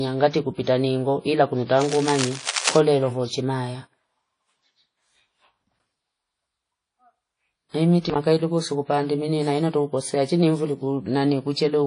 nga tikupita ningo, ila kunuta angumanye, kule ilo kuchimaya. Imiti maka ilikuwa tukupaandi, mini inaina tukuposai, achini imvuli nani kuchele